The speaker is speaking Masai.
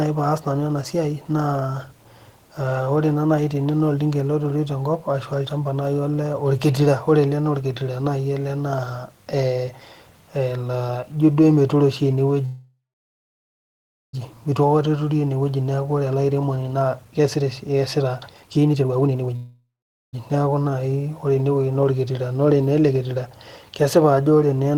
pee as ena siai ore tene naa oltung'ani eturitoi tenkop ore ele naa orketira ele laa ijio duo eitu aikata eturi ore elairemoni naa keyieu niteru aun enewueji ore enewueji naa orketira naa ore naa eleketira naa ore pee